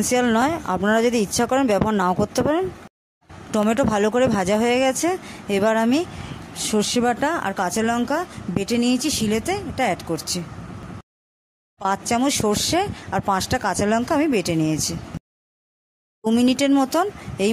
essential নয় আপনারা যদি ইচ্ছা করেন ব্যবহার নাও করতে পারেন টমেটো ভালো করে ভাজা হয়ে গেছে এবার আমি সর্ষে বাটা আর কাঁচা লঙ্কা বেটে নিয়েছি শিলেতে এটা অ্যাড করছি পাঁচ চামচ সর্ষে আর পাঁচটা কাঁচা লঙ্কা আমি বেটে নিয়েছি দু মিনিটের মতন এই